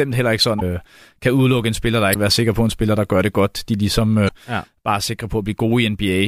heller ikke sådan, øh, kan udelukke en spiller, der være sikker på en spiller, der gør det godt. De ligesom ja. bare er sikre på at blive gode i NBA.